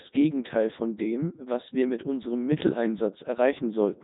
das Gegenteil von dem, was wir mit unserem Mitteleinsatz erreichen sollten.